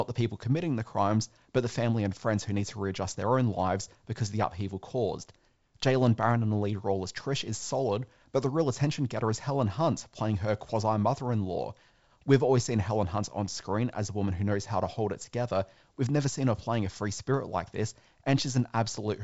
not the people committing the crimes, but the family and friends who need to readjust their own lives because of the upheaval caused. Jaylen Barron in the lead role as Trish is solid, but the real attention getter is Helen Hunt, playing her quasi mother in law. We've always seen Helen Hunt on screen as a woman who knows how to hold it together. We've never seen her playing a free spirit like this, and she's an absolute